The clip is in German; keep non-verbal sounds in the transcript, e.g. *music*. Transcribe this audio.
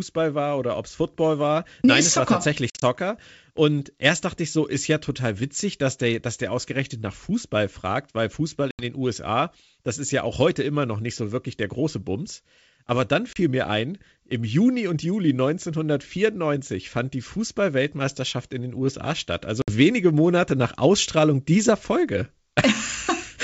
Fußball war oder ob es Football war. Nee, Nein, es war tatsächlich Soccer. Und erst dachte ich so, ist ja total witzig, dass der, dass der ausgerechnet nach Fußball fragt, weil Fußball den USA, das ist ja auch heute immer noch nicht so wirklich der große Bums. Aber dann fiel mir ein, im Juni und Juli 1994 fand die Fußballweltmeisterschaft in den USA statt. Also wenige Monate nach Ausstrahlung dieser Folge. *laughs* *laughs*